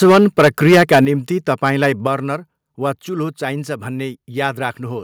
आसवन प्रक्रियाका निम्ति तपाईँलाई बर्नर वा चुल्हो चाहिन्छ भन्ने याद राख्नुहोस्।